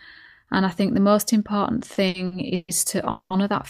And I think the most important thing is to honour that